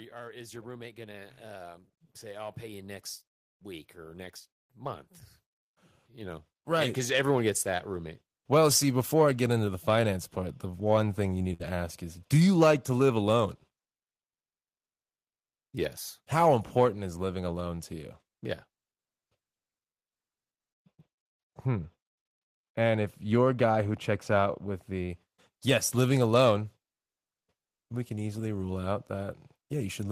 you? Are is your roommate gonna um, say I'll pay you next week or next month? You know, right? Because everyone gets that roommate. Well, see, before I get into the finance part, the one thing you need to ask is do you like to live alone? Yes. How important is living alone to you? Yeah. Hmm. And if you're a guy who checks out with the yes, living alone, we can easily rule out that, yeah, you should